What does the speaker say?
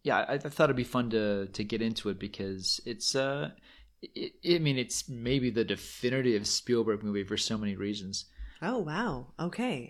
yeah, I, I thought it'd be fun to to get into it because it's uh, it, I mean, it's maybe the definitive Spielberg movie for so many reasons. Oh wow! Okay,